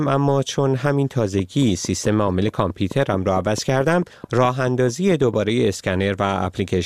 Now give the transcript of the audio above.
اما چون همین تازگی سیستم عامل کامپیوترم را عوض کردم راه اندازی دوباره اسکنر و اپلیکیشن